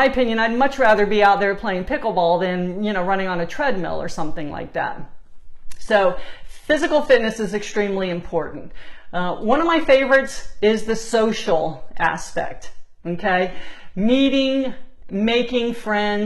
opinion, I'd much rather be out there playing pickleball than, you know, running on a treadmill or something like that. So physical fitness is extremely important. Uh, one of my favorites is the social aspect, okay? Meeting, making friends,